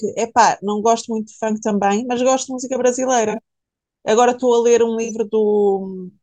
Epá, não gosto muito de funk também, mas gosto de música brasileira. Agora estou a ler um livro do